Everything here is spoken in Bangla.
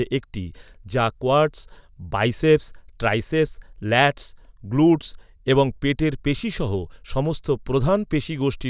একটি, যা quads, biceps, triceps, lats, glutes এবং পেটের পেশী সহ সমস্ত প্রধান পেশী গোষ্ঠীর